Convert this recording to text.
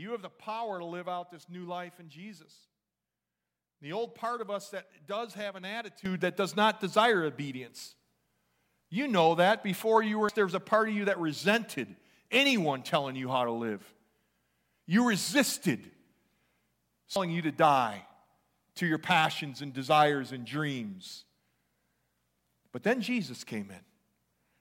you have the power to live out this new life in Jesus. The old part of us that does have an attitude that does not desire obedience you know that before you were there was a part of you that resented anyone telling you how to live. You resisted telling you to die to your passions and desires and dreams. But then Jesus came in,